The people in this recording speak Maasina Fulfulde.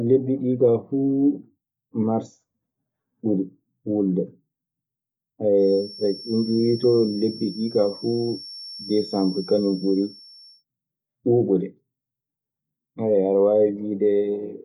lebbi ɗii kaa fuu, mars ɓuri wulde kaa. so ɗun duu iwii ton, lebbi ɗii kaa fuu, Desembr kañun ɓuri ɓuriɓuuɓude. aɗe waawi wiide